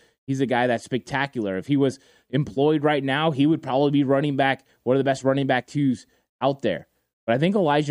he's a guy that's spectacular. If he was employed right now, he would probably be running back, one of the best running back twos out there. But I think Elijah